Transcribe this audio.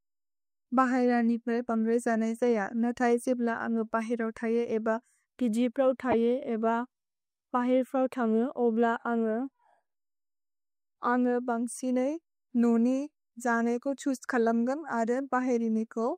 बहैरनि प्रए पम्ब्रे जने जय, नथै जिब्ल अन्गेर् बहेरो थैए, एब, किजि प्रओ थैए, एब, बहेर् प्रओ थन्ग, ओब्ल अन्गेर्। अन्गेर् बन्ग्सिने, नुनि, जने को छूस् कलम्गन्, अरेर्, बहरिनि को,